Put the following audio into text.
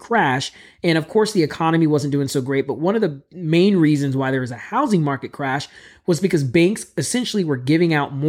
crash, and of course the economy wasn't doing so great. But one of the main reasons why there was a housing market crash was because banks essentially were giving out